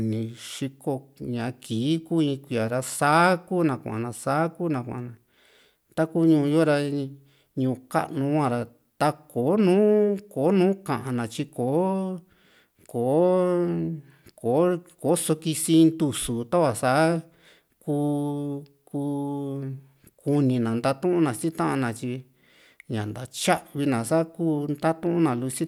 uni xiko ñaa in kii kuu in kuía sa kuna kuana sa kuna kuana taku ñuu yo ra ñuu kanu huara ta kò´o nùù ka´an na tyi kò´o kò´o so kisi in ntusu tava sa kuu kuu kuni na ntatuna si ta´an na tyi ña tyavi na saku ntatuna lu si